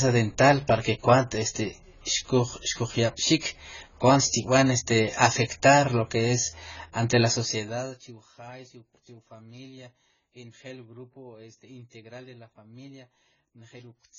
dental para ke kwaant te xkuj, xkuj yab'xik kwat xtikb'an afectar lo ke es la sociedad chu wu jaay chu wu familia i njel grupo integral de la familia njel wuk